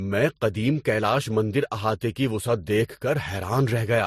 میں قدیم کیلاش مندر احاطے کی وسعت دیکھ کر حیران رہ گیا!